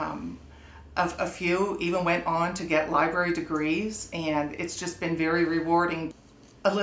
um, a, a few even went on to get library degrees, and it's just been very rewarding. A